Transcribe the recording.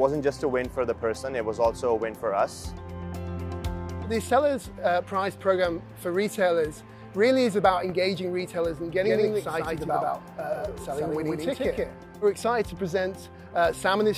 wasn't just a win for the person, it was also a win for us. The seller's uh, prize program for retailers really is about engaging retailers and getting them excited about uh, selling a winning ticket. We're excited to present uh, Sam and his